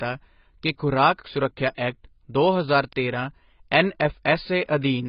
ਕਿ ਖੁਰਾਕ ਸੁਰੱਖਿਆ ਐਕਟ, ਦੋ ਹਜ਼ਾਰ ਤੇਰਾਂ ਐਨਐਫਐਸਏ ਅਧੀਨ